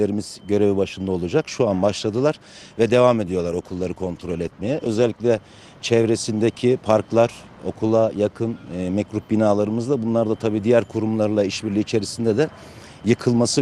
görevi başında olacak. Şu an başladılar ve devam ediyorlar okulları kontrol etmeye. Özellikle çevresindeki parklar, okula yakın e, mekrup binalarımızda bunlar da tabii diğer kurumlarla işbirliği içerisinde de yıkılması